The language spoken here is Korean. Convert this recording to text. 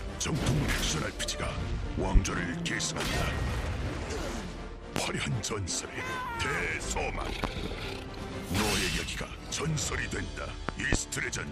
정통 액션 RPG가 왕좌를 계승한다. 화려한 전설의 대소망. 너의 여기가 전설이 된다. 이스트 레전드.